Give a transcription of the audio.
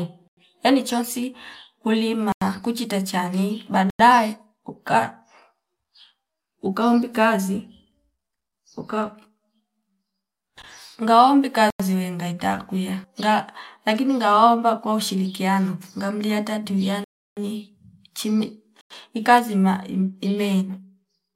yani chonsi kulima kuchita chani baadae uka- ukaombi kazi uka ngaombi kazi wengaita kuya nga lakini ngawaomba kwa ushirikiano ngamlia atatuya tiuyani chime ikazima im- imenyi